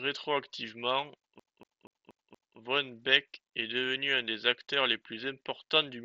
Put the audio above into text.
rétroactivement, von Bek est devenu un des acteurs les plus importants du